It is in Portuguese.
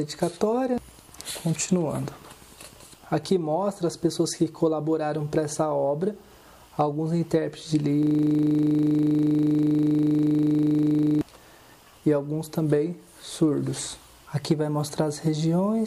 dedicatória. Continuando. Aqui mostra as pessoas que colaboraram para essa obra, alguns intérpretes de Libras, e alguns também surdos. Aqui vai mostrar as regiões,